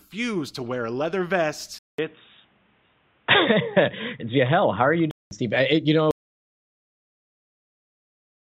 refused to wear a leather vest. It's it's Yahel. How are you doing, Steve? I, it, you know,